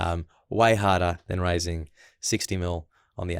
Um, way harder than raising 60 mil on the